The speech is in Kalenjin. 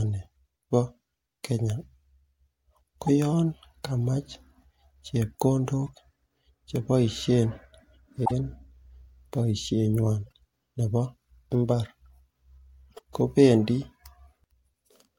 pakenya. kouyan kamach chepkondok chepaishe eng pasihenwan nepa mbaar kopendi